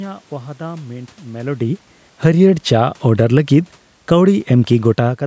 ᱤᱧᱟᱹᱜ ᱵᱟᱦᱚᱫᱟᱢ mint melody ᱦᱟᱲᱭᱟᱹᱨ ᱪᱟ ᱚᱰᱟᱨ ᱞᱟᱹᱜᱤᱫ ᱠᱟᱹᱣᱰᱤ ᱮᱢ ᱠᱤ ᱜᱚᱴᱟ